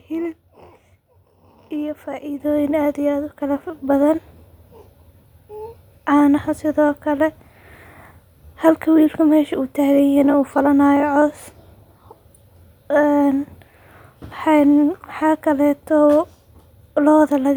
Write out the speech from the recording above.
hilib iyo faidoyin aad iyo aad ufarabadhan, canaha sidiokale, halka wilka meshu taganyahy nah uu falanayo coos, een waxa kaleto lo'da